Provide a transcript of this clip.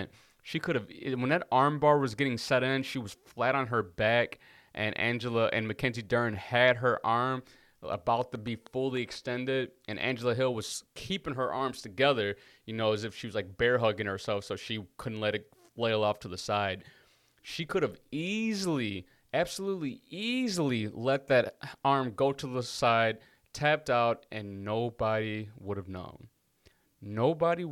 She could have, eh, when that armbar was getting set in, she was flat on her back, and Angela and Mackenzie Dern had her arm about to be fully extended, and Angela Hill was keeping her arms together, you know, as if she was like bear hugging herself, so she couldn't let it flail off to the side. She could have easily absolutely easily let that arm go to the side, tapped out, and nobody would have known. Nobody